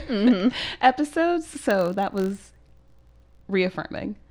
mm-hmm. episodes, so that was reaffirming.